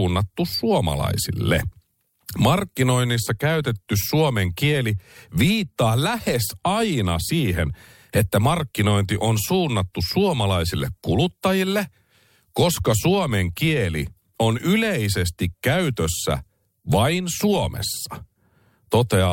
suunnattu suomalaisille. Markkinoinnissa käytetty suomen kieli viittaa lähes aina siihen, että markkinointi on suunnattu suomalaisille kuluttajille, koska suomen kieli on yleisesti käytössä vain Suomessa, toteaa